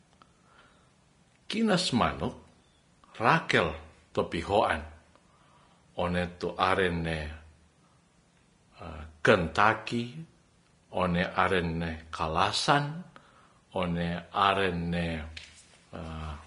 kinas manuk rakel to pihoan one to arenne kentaki one arene kalasan one arene